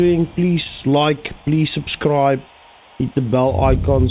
doing, please like, please subscribe, hit the bell icon